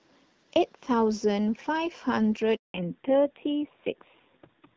eight thousand five hundred and thirty six